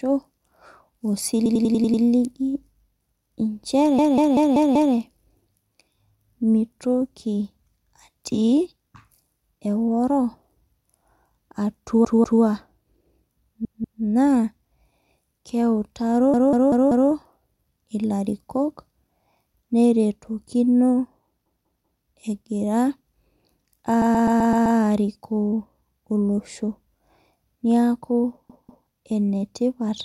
osiligi nchere mitoki si eoro atua na keutaro ilarikok neretokinobegira arikok olosho neaku enetipat